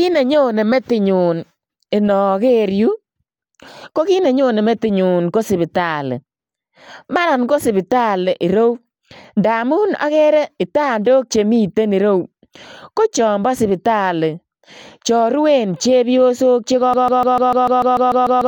Kiit ne nyone metinyu inoker yu, ko kit ne nyone metinyu ko sipitali, maran ko sipitali ireu, ndamun akere kitandok chemiten ireu ko chombo sipitali cho ruen chepyosok che